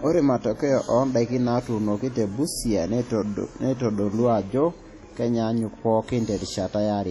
Ore matokeo oondaiki naatuunoki te Busia neitodolua ajo kenyaanyuk pooki terishata yare.